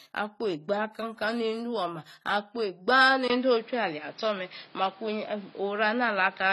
Akpoi gba kanka neiyein du oma. Akpoi gba neide ochui aleyi atchor me ma kunyi oro na alaka